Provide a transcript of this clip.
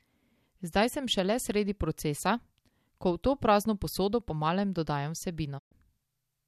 Zdaj sem šele sredi procesa, ko v to prazno posodo po malem dodajam vsebino.